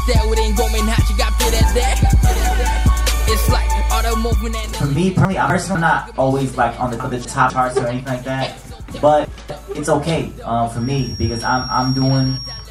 it's like movement and for me personally i'm not always like on the top of the charts or anything like that but it's okay uh, for me because i'm i'm doing